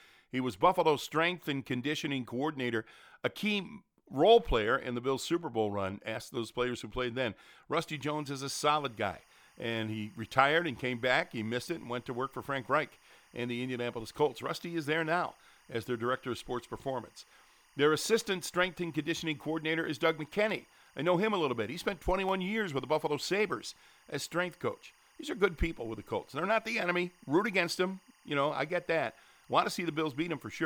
He was Buffalo's strength and conditioning coordinator, a key role player in the Bills Super Bowl run. Ask those players who played then. Rusty Jones is a solid guy, and he retired and came back. He missed it and went to work for Frank Reich and the Indianapolis Colts. Rusty is there now as their director of sports performance. Their assistant strength and conditioning coordinator is Doug McKenney. I know him a little bit. He spent 21 years with the Buffalo Sabres as strength coach. These are good people with the Colts. They're not the enemy. Root against them. You know, I get that. Want to see the Bills beat them for sure.